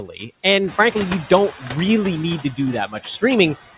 And frankly, you don't really need to do that much streaming